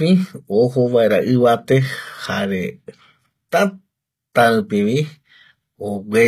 ojovaera ibate jare tata rupi vi ogueyi